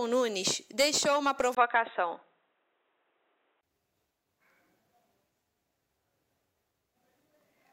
Nunes deixou uma provocação.